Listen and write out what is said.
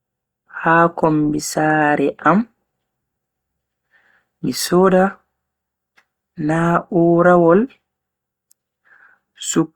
ha kombi sare am, mi soda na'urawol